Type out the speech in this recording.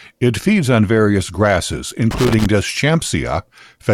It feeds on various grasses including "Deschampsia",